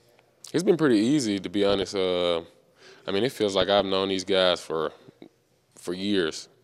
It's been pretty easy, to be honest. Uh, I mean, it feels like I've known these guys for for years.